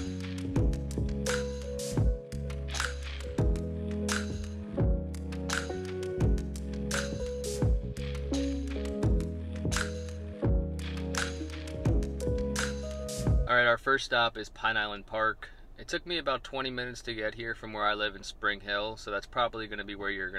our first stop is Pine Island Park. It took me about 20 minutes to get here from where I live in Spring Hill, so that's probably going to be where you're going